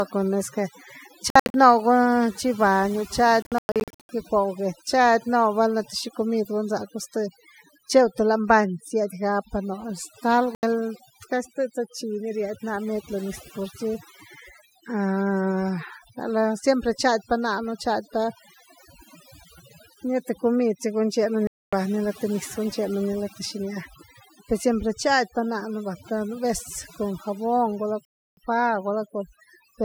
cun es que chady no chigy banyu chady gykwo get chady noo’ val nu shi thy comid gunsaku sth, cheu thy lany bany syadgapa noo’ staly wel caz tydza chini riady na miety, lo niz pur si aah la siempre chady pa na nu chadpa nia thy comid si gunchenu va ni la thy niz gunchenu ni la thy shiniaa’ per siempre chadpa na nuva, per nu vez cun jabón gula faa gula cun per